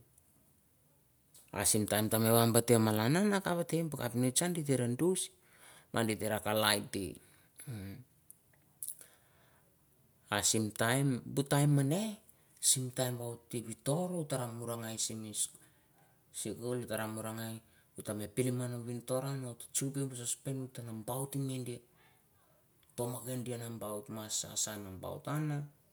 Ah sim time teh wah wambah tah malanah kaph ateh buh capnist han gitaroh dush ah gitoh rah kalai teh, h'm, m ah sim time buh time meneh, sim time wohot noh git toh oh toh murra gai simi shicul hateh murragai. Gitoh pilimgan wintorrah nah chinused pinte nambaut gehon phom di yet nambaut noh shasha nambaut han moh